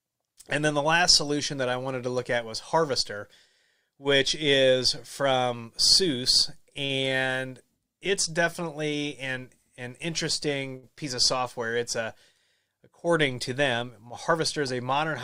And then the last solution that I wanted to look at was Harvester which is from SUSE, and it's definitely an an interesting piece of software. It's a according to them, Harvester is a modern